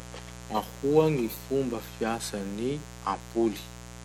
Ahoa gny fomba fiasan'ny ampoly?